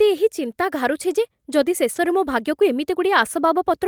ଏହି ଚିନ୍ତା ଘାରୁଛି ଯେ ଯଦି ଶେଷରେ ମୋ ଭାଗ୍ୟକୁ ଏମିତି ଗୁଡ଼ିଏ ଆସବାବପତ୍ର